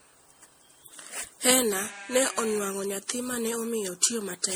Heena ne onuang'o nyathi ma ne omiyo otiyo matek.